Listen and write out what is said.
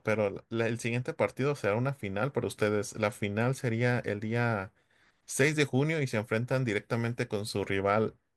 pero la- la- el siguiente partido será una final para ustedes. La final sería el día 6 de junio y se enfrentan directamente con su rival